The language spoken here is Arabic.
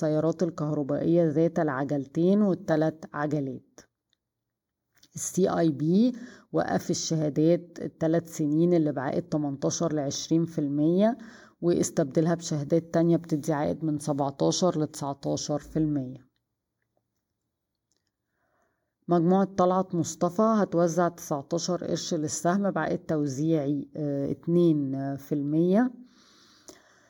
للسيارات الكهربائيه ذات العجلتين والثلاث عجلات السي اي بي وقف الشهادات الثلاث سنين اللي بعائد 18 ل 20% واستبدلها بشهادات تانية بتدي عائد من 17 ل 19% مجموعة طلعت مصطفى هتوزع 19 قرش للسهم بعائد توزيعي 2% آه،